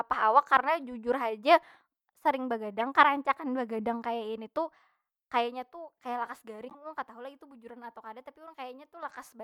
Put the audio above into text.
lapah awak karena jujur haja saring bagadang, karancakan bagadang kaya ini tu, kayanya tu kaya lakas garing pang. Katahu lah itu bujuran atau kada, tapi urang kayanya tu lakas